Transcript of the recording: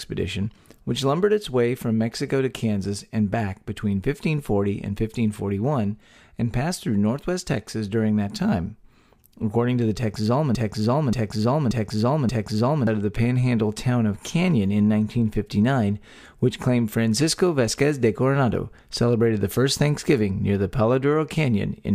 expedition which lumbered its way from Mexico to Kansas and back between 1540 and 1541 and passed through northwest Texas during that time. According to the Texas Almanac, of the panhandle town of Canyon in 1959, which claimed Francisco Vasquez de Coronado celebrated the first Thanksgiving near the Palo Duro Canyon in